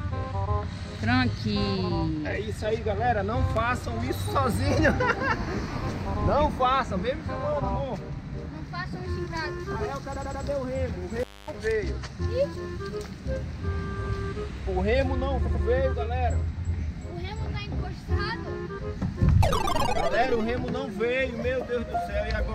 tranque. É isso aí, galera. Não façam isso sozinho. não façam. Vem me filmando, amor. Não façam isso em casa. Ariel, cadê o remo? O veio. O remo não veio, galera. O remo tá encostado. Galera, o remo não veio, meu Deus do céu, e agora?